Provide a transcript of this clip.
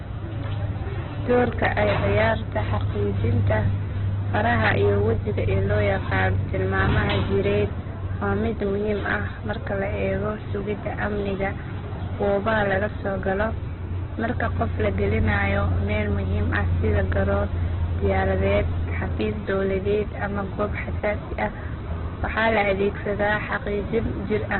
Doorka ay ciyaarta xaqiijinta faraha iyo wajiga ee loo yaqaan tilmaamaha jireed waa mid muhiim ah marka la eego sugidda amniga goobaha laga soo galo. Marka qof la gelinayo meel muhiim ah sida garoon diyaaradeed, xafiis dowladeed ama goob xasaasi ah waxaa la adeegsadaa xaqiijin jir